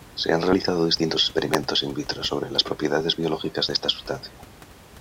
Se han realizado distintos experimentos "in vitro" sobre las propiedades biológicas de esta substancia.